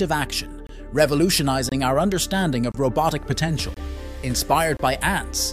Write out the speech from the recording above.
action, revolutionizing our understanding of robotic potential. Inspired by ants,